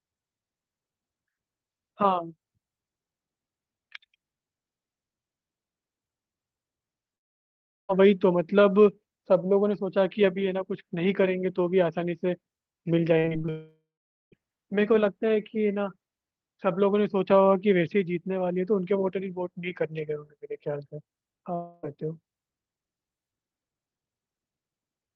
हाँ वही तो मतलब सब लोगों ने सोचा कि अभी है ना कुछ नहीं करेंगे तो भी आसानी से मिल जाएंगी इनको मेरे को लगता है कि है ना सब लोगों ने सोचा होगा कि वैसे ही जीतने वाली है तो उनके वोटर ही वोट नहीं करने गए होंगे मेरे ख्याल से आप करते हो